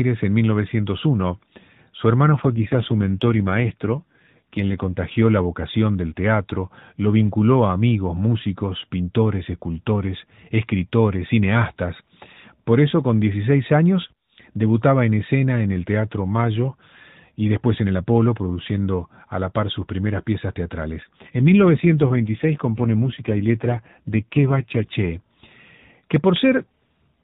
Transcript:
Aires en 1901, su hermano fue quizás su mentor y maestro, quien le contagió la vocación del teatro, lo vinculó a amigos, músicos, pintores, escultores, escritores, cineastas. Por eso, con 16 años, debutaba en escena en el Teatro Mayo y después en el Apolo, produciendo a la par sus primeras piezas teatrales. En 1926 compone música y letra de va Chaché, que por ser